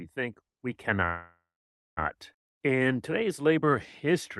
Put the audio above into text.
think we cannot. In today's labor history,